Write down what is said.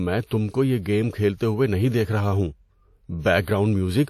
میں تم کو یہ گیم کھیلتے ہوئے نہیں دیکھ رہا ہوں۔ Background music